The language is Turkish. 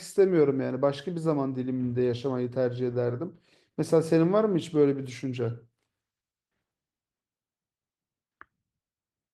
istemiyorum yani. Başka bir zaman diliminde yaşamayı tercih ederdim. Mesela senin var mı hiç böyle bir düşüncen?